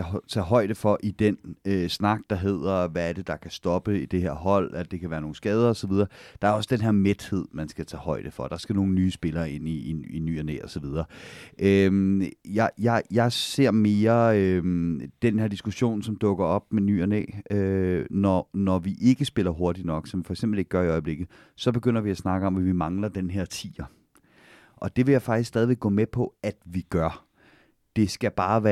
tage højde for i den øh, snak, der hedder, hvad er det, der kan stoppe i det her hold, at det kan være nogle skader osv., der er også den her mæthed, man skal tage højde for. Der skal nogle nye spillere ind i, i, i ny og næ osv. Øh, jeg, jeg, jeg ser mere øh, den her diskussion, som dukker op med ny og næ, øh, når, når vi ikke spiller hurtigt nok, som vi for eksempel ikke gør i øjeblikket, så begynder vi at snakke om, at vi mangler den her tiger og det vil jeg faktisk stadigvæk gå med på, at vi gør. Det skal bare